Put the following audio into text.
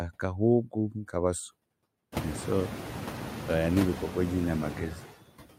kahuuku nkabaso so orareeba n'ebikooko biine amagezi